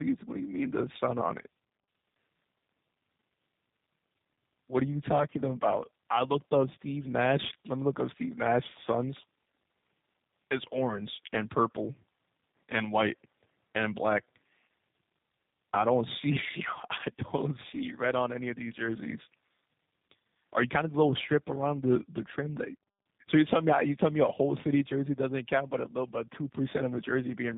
do you What do you mean the sun on it? What are you talking about? I looked up Steve Nash. Let me look up Steve Nash's sons. It's orange and purple. and white and black. I don't see I don't see red on any of these jerseys. Are you kind of the little strip around the the trim that? So you tell me you tell me a whole city jersey doesn't count, but a little but two percent of a jersey being